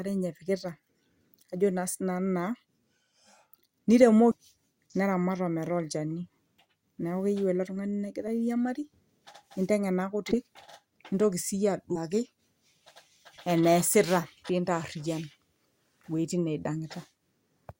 enye epikita ajo naa sinanu naa niremoki neramat ometaa olchani neeku keyieu ele tung'ani nigirara airiamari ninteng'en maa kutitik nintoki siiyie aduaki eneesita pintarriyian iwuejitin neidang'ita.